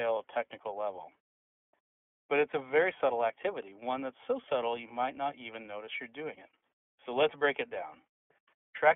technical level. But it's a very subtle activity, one that's so subtle you might not even notice you're doing it. So let's break it down. Tracking